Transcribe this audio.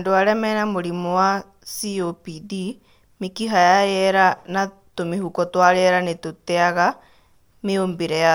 Andũ arĩa mena mũrimũ wa COPD, mĩkiha ya rĩera na tũmĩhuko twa rĩera nĩtũteaga mĩũmbĩre